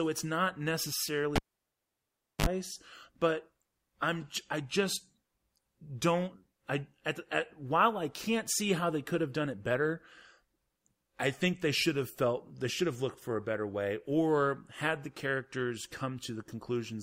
it's not necessarily device, but I'm, I just don't, I, at, at, while I can't see how they could have done it better, I think they should have felt, they should have looked for a better way or had the characters come to the conclusions